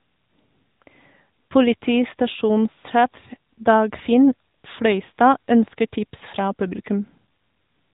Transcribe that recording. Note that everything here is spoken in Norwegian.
Politistasjonssjef Dagfinn Fløystad ønsker tips fra publikum.